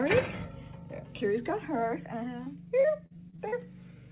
There. Kiri's got hers. Uh -huh. Here, there.